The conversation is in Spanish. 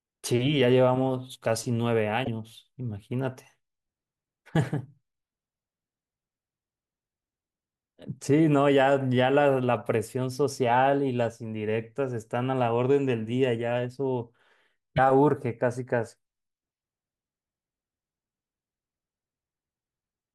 Sí, ya llevamos casi nueve años, imagínate. Sí, no, ya, ya la, la presión social y las indirectas están a la orden del día, ya eso ya urge casi casi.